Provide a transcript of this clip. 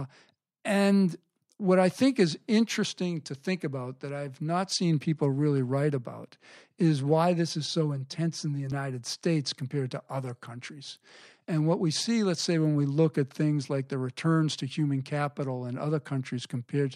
and what I think is interesting to think about that I've not seen people really write about is why this is so intense in the United States compared to other countries. And what we see, let's say, when we look at things like the returns to human capital in other countries compared to